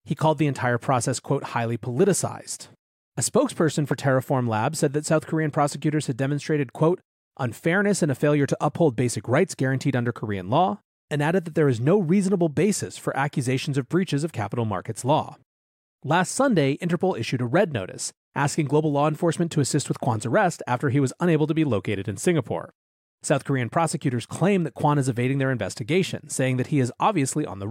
He called the entire process, quote, highly politicized. A spokesperson for Terraform Labs said that South Korean prosecutors had demonstrated, quote, unfairness and a failure to uphold basic rights guaranteed under Korean law, and added that there is no reasonable basis for accusations of breaches of capital markets law. Last Sunday, Interpol issued a red notice asking global law enforcement to assist with Kwon's arrest after he was unable to be located in Singapore. South Korean prosecutors claim that Kwon is evading their investigation, saying that he is obviously on the